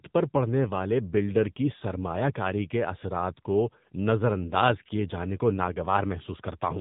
پر پڑنے والے بلڈر کی سرمایہ کاری کے اثرات کو نظر انداز کیے جانے کو ناگوار محسوس کرتا ہوں۔